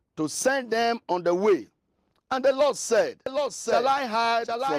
to send them on the way. And the Lord said, Shall I hide from